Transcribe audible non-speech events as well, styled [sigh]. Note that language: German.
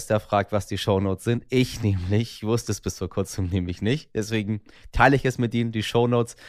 ist, der fragt, was die Shownotes sind? Ich [laughs] nämlich, ich wusste es bis vor kurzem nämlich nicht. Deswegen teile ich es mit Ihnen. Die Shownotes